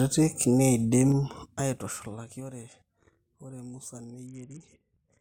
aakutitik neidimi aaitushulaki ore musan neyierri